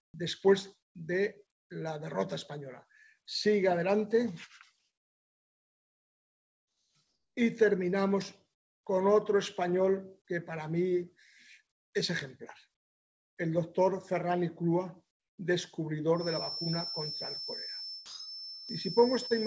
después de la derrota española. Sigue adelante y terminamos con otro español que para mí es ejemplar, el doctor Ferrani Crua, descubridor de la vacuna contra el cólera. Y si pongo esta imagen